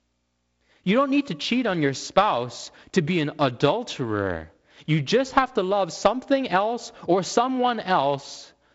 You don't need to cheat on your spouse to be an adulterer. You just have to love something else or someone else